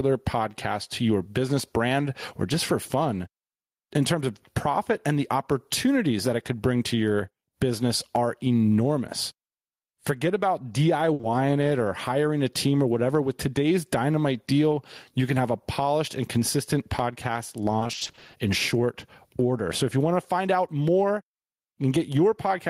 podcast to your business brand or just for fun in terms of profit and the opportunities that it could bring to your business are enormous. Forget about DIYing it or hiring a team or whatever. With today's dynamite deal, you can have a polished and consistent podcast launched in short order. So if you want to find out more and get your podcast